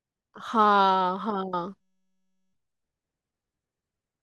हाँ हाँ